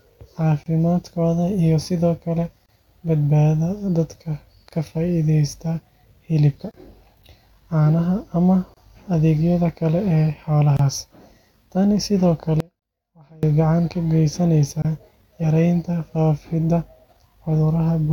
caafimaadkooda iyo sidoo kale badbaadada dadka ka faa’iideysta hilibka, caanaha, ama adeegyada kale ee xoolahaas. Tani sidoo kale waxay gacan ka geysaneysaa yareynta faafidda cudurrada